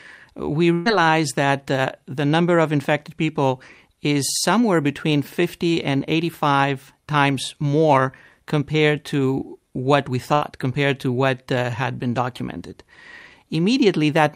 we realized that uh, the number of infected people is somewhere between 50 and 85 times more compared to what we thought, compared to what had been documented. Immediately, that